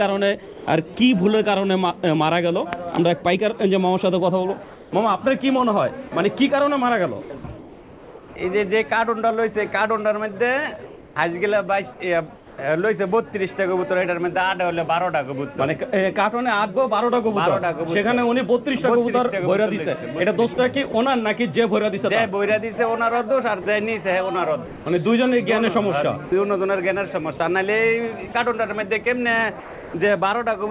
কারণে আর কি ভুলের কারণে মারা গেল আমরা এক পাইকার যে মামার সাথে কথা বলবো মামা আপনার কি মনে হয় মানে কি কারণে মারা গেল এই যে যে কার্টুনটা লইছে কার্টুনটার মধ্যে হাজগেলা বাইশ লইছে বত্রিশটা কবুতর এটার মধ্যে আট হলে বারোটা কবুতর মানে কার্টনে আটবো বারোটা কবুতর সেখানে উনি বত্রিশটা কবুতর দিছে এটা দোষটা কি ওনার নাকি যে দিছে যে দিছে দোষ আর যে নিছে দোষ মানে দুইজনের জ্ঞানের সমস্যা দুজনের জ্ঞানের সমস্যা নাহলে এই কার্টনটার মধ্যে কেমনে যে বারোটা